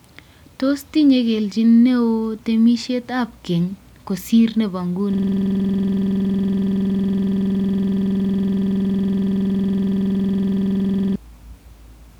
Tos tinye kelchin neo temisietab keny kosir nebo nguni